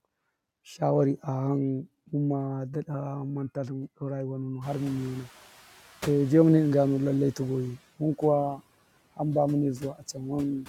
shawari a ghan mumma dada manta tlṫnu har mum miyuwune je mune dṫngaya nu lallai tu goyi, mun kuwa hamba mune zuwa a chanwan